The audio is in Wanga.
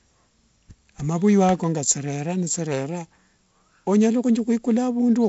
amavuyu ako ngathirere nithirera onyala khuenya hwikula avundu